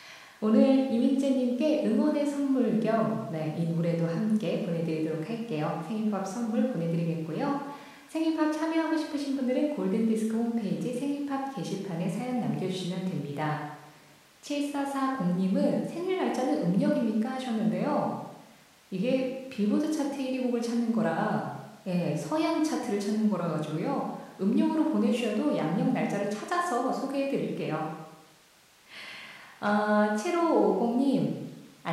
오늘 이민재님께 응원의 선물 겸, 네, 이 노래도 함께 보내드리도록 할게요. 생일팝 선물 보내드리겠고요. 생일팝 참여하고 싶으신 분들은 골든디스크 홈페이지 생일팝 게시판에 사연 남겨주시면 됩니다. 7440님은 생일 날짜는 음력입니까? 하셨는데요. 이게 빌보드 차트 1위 곡을 찾는 거라, 예, 서양 차트를 찾는 거라 가지고요. 음력으로 보내주셔도 양력 날짜를 찾아서 소개해 드릴게요. 아, 7550님,